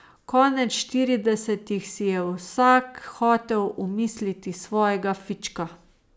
Konec šestdesetih si je vsak hotel omisliti svojega fička.